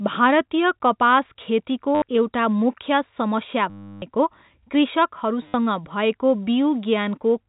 भारतीय कपास खेतीको एउटा मुख्य समस्या भनेको कृषकहरूसँग भएको बिउ ज्ञानको